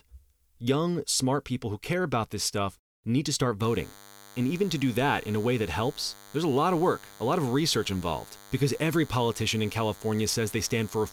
young, smart people who care about this stuff need to start voting. And even to do that in a way that helps, there's a lot of work, a lot of research involved, because every politician in California says they stand for